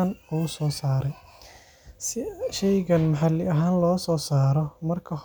u soo saaray?" Si shaygan maxalli ahaan loo soo saaro, marka